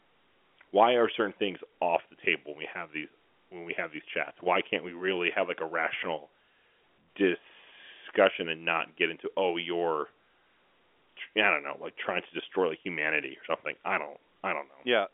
why are certain things off the table when we have these when we have these chats? Why can't we really have like a rational discussion and not get into oh you're I don't know like trying to destroy like humanity or something. I don't I don't know. Yeah,